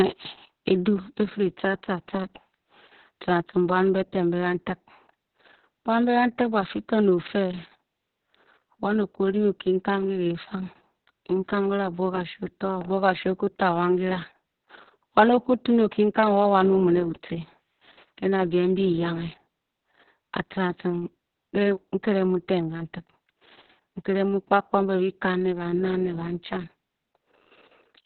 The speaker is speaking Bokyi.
edu e-fíré tcad-tcad-tcad atciring atciring buan mbe ten mbê gantig, buan mbe gantig ba-fù to ne ofe. wan O-kwu o-ri okun kan ke geh fang, okinkan nke o-da. buop kashuu-ota o. oøbuop kashuu. okwu ta-wan kíra. wan o-kwu twrh okinkan wa wan mu mu ne butce. ke na. biem bė nyange atciring atciring ge nkere muten gantig. nkere mu kpakpa muu be byikan, ne ba-ana ne banchan